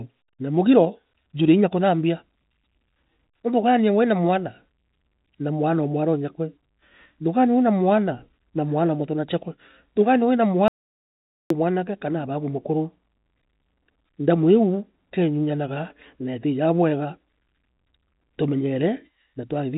na mugiro, juri inya kuthaambia. Uthugaania wiina mwana, na mwana o mwari o nyaakwe, thugaania wina mwana, na mwana o mutanociakwe, thugaania wina mwaana, mwanake, kana abagu mukuru ndamu iiu kenyunyanaga, na itiijaa bwega. Tumenyeere, na twathithia